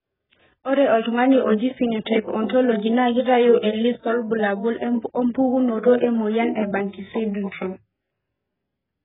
ore oltungani oji Phenotype Ontology na kitayu elist olbulabul opukunoto emoyian e Banki sydrome.